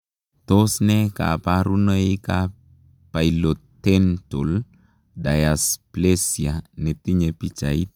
Tos nee kabaruboik ap pilotentol daisplesia netinyee pichait